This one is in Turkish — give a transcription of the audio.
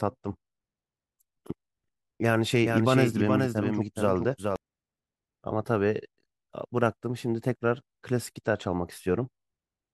sattım. Yani şey İbanez'di benim gitarım çok güzeldi. Ama tabii bıraktım. Şimdi tekrar klasik gitar çalmak istiyorum.